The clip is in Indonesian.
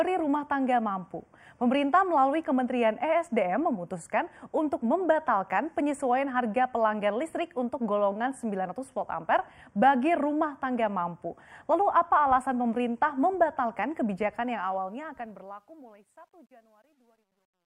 rumah tangga mampu. Pemerintah melalui Kementerian ESDM memutuskan untuk membatalkan penyesuaian harga pelanggan listrik untuk golongan 900 watt ampere bagi rumah tangga mampu. Lalu apa alasan pemerintah membatalkan kebijakan yang awalnya akan berlaku mulai 1 Januari 2020